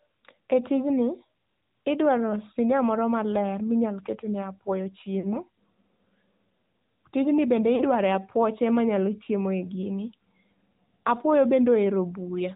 E tijni, idwaro sinia moro maler minyal ketne apuoyo chiemo. Tijni bende idware apuoche manyalo chiemo e gini. Apuoyo bende ohero buya,